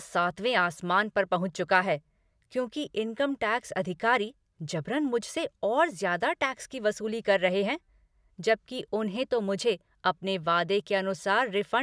सातवें आसमान पर पहुँच चुका है क्योंकि इनकम टैक्स अधिकारी ज़बरन मुझसे और ज़्यादा टैक्स की वसूली कर रहे हैं, जबकि उन्हें तो मुझे अपने वादे के अनुसार रिफंड